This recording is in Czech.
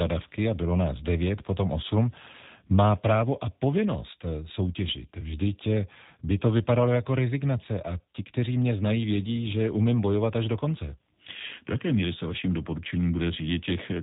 požadavky, a bylo nás devět, potom osm, má právo a povinnost eh, soutěžit. Vždyť eh, by to vypadalo jako rezignace a ti, kteří mě znají, vědí, že umím bojovat až do konce. Do jaké míry se vaším doporučením bude řídit těch